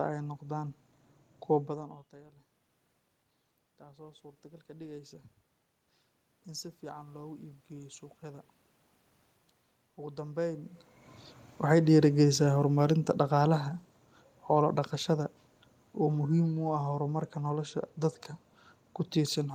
ay noqdaan kuwo badan oo tayo leh, taasoo suurtagal ka dhigaysa in si fiican loogu iibgeeyo suuqyada. Ugu dambayn, waxay dhiirrigelisaa horumarinta dhaqanka xoolo-dhaqashada oo muhiim u ah horumarka nolosha dadka ku tiirsan